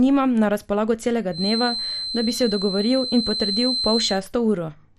nimam na razpolago celega dneva, da bi se dogovoril in potrdil pol šesto uro.